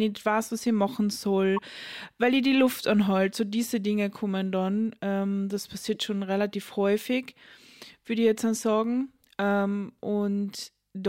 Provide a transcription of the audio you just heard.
ich nicht weiß, was ich machen soll, weil ich die Luft anhalt. So diese Dinge kommen dann. Ähm, das passiert schon relativ häufig, würde ich jetzt dann sagen. Ähm, und